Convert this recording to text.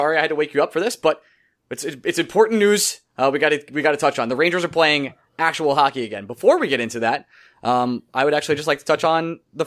sorry I had to wake you up for this, but it's it's important news uh, we got to we got to touch on. The Rangers are playing actual hockey again. Before we get into that, um, I would actually just like to touch on the